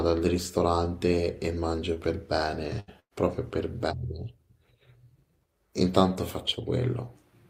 al ristorante e mangio per bene, proprio per bene. Intanto faccio quello.